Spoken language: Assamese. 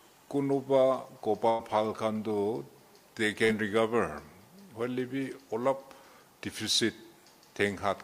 কোনোবা কপাল ফাল কাণটো দে কেন ৰিকভাৰ হ'লে বি অলপ ডিফিচিট ঠেং হাত